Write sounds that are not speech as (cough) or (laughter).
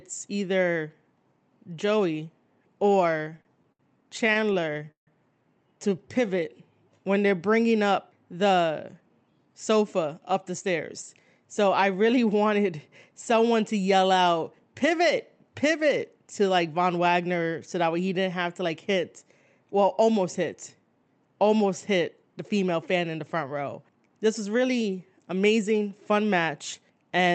it's either Joey or Chandler to pivot when they're bringing up the sofa up the stairs. So I really (laughs) wanted someone to yell out, pivot, pivot to like Von Wagner so that way he didn't have to like hit, well, almost hit, almost hit the female fan in the front row. This was really amazing, fun match. And